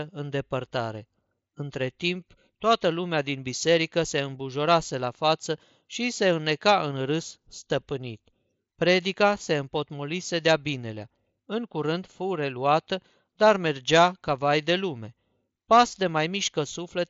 în depărtare. Între timp, toată lumea din biserică se îmbujorase la față și se înneca în râs stăpânit. Predica se împotmolise de-a binelea. În curând fu reluată, dar mergea ca vai de lume. Pas de mai mișcă sufletele